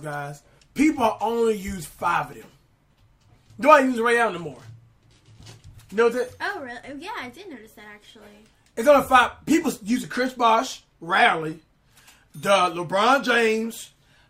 guys. People only use five of them. Do I use Ray Allen no more? You know Oh, really? Oh, yeah, I did notice that actually. It's on a five. People use the Chris Bosh rarely, the LeBron James,